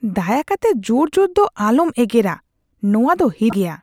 ᱫᱟᱭᱟ ᱠᱟᱛᱮ ᱡᱳᱨ ᱡᱳᱨ ᱫᱚ ᱟᱞᱚᱢ ᱮᱜᱮᱨᱟ, ᱱᱟᱶᱟ ᱫᱚ ᱜᱮᱭᱟ ᱾